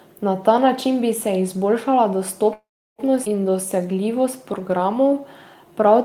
Na ta način bi se izboljšala dostopnost in dosegljivost programov, prav